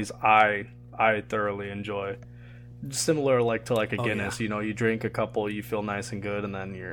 I I thoroughly enjoy. Similar like to like a oh, Guinness, oh, yeah. you know, you drink a couple, you feel nice and good, and then you're